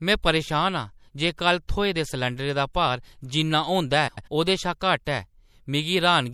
में परेशान आं जे कल्ल थ्होए दे सलैंडरै दा भार, जिन्ना होंदा ऐ, ओह्दे शा घट्ट ऐ। मिगी र्‌हानगी